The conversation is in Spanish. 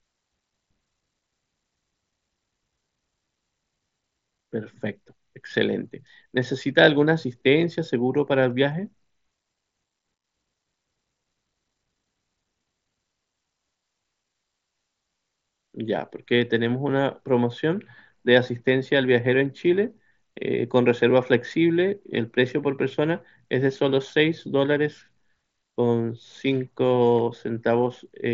Perfecto, excelente. ¿Necesita alguna asistencia, seguro para el viaje? Ya, porque tenemos una promoción de asistencia al viajero en Chile eh, con reserva flexible. El precio por persona es de solo seis dólares con cinco centavos